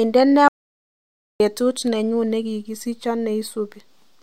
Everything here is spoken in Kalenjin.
Indene betut nenyu negigisicho neisubi